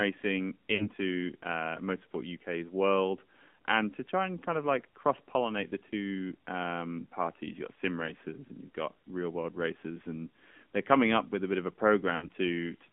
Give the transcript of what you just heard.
racing into uh, Motorsport UK's world and to try and kind of like cross pollinate the two um, parties. You've got sim races and you've got real world races, and they're coming up with a bit of a program to to